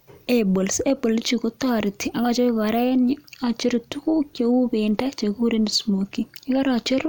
apples apples chu ko tareti ak achoruu tuguk cheu beendo che kiguure smokii goora acheruu